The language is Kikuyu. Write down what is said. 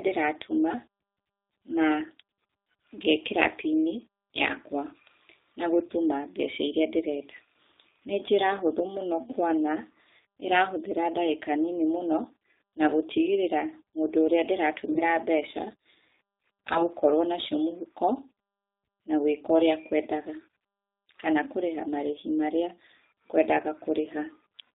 ndĩratũma na ngekĩra pini yakwa ya gũtũma mbeca iria ndĩrenda. Nĩ njĩra hũthũ kuona ĩrahũthĩra ndagĩka nyingĩ mũno, na gũtigĩrĩra mũndũ ũrĩa ndĩratũmĩra mbeca agũkorwo nacio mũhũko na gwĩka ũrĩa ekwendaga, kana kũrĩha marĩhi marĩa ngwendaga kũrĩha.